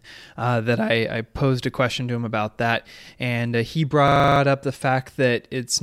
uh, that I, I, posed a question to him about that. And uh, he brought up the fact that it's